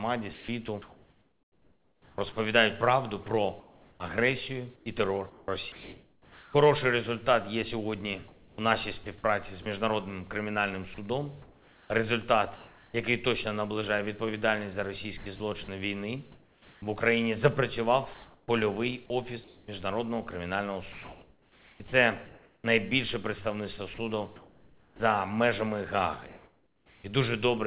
громаді світу розповідають правду про агресію і терор Росії. Хороший результат є сьогодні у нашій співпраці з міжнародним кримінальним судом результат, який точно наближає відповідальність за російські злочини війни, в Україні запрацював польовий офіс Міжнародного кримінального суду. І це найбільше представництво суду за межами Гаги. І дуже добре,